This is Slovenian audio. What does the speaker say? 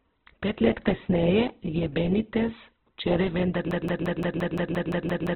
Pet let kasneje je Benitez včeraj vendarle